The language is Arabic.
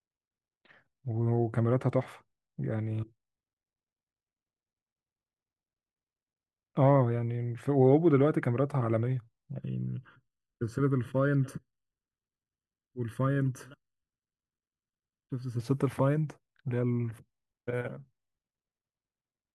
و- وكاميراتها تحفة يعني اه يعني ف- وهوبو دلوقتي كاميراتها عالمية يعني سلسلة الفايند والفايند شفت سلسلة الفايند اللي هي ال- آه،